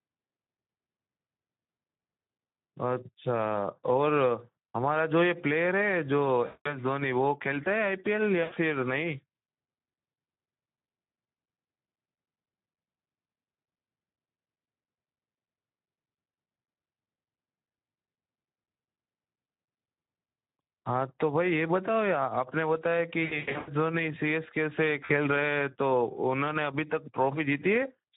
अच्छा और हमारा जो ये प्लेयर है जो धोनी वो खेलता है आईपीएल या फिर नहीं हाँ तो भाई ये बताओ या आपने बताया कि एम एस धोनी सीएसके से खेल रहे हैं तो उन्होंने अभी तक ट्रॉफी जीती है